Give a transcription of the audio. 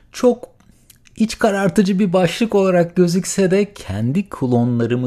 Çok iç karartıcı bir başlık olarak gözükse de kendi klonlarımızı